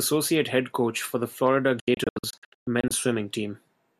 associate head coach for the Florida Gators men's swimming team.